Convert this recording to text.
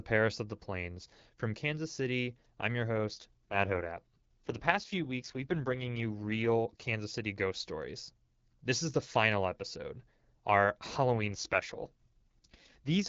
Paris of the Plains. From Kansas City, I'm your host, Matt Hodapp. For the past few weeks, we've been bringing you real Kansas City ghost stories. This is the final episode, our Halloween special. These